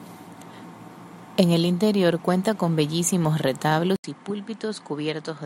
En el interior, cuenta con bellísimos retablos y púlpitos cubiertos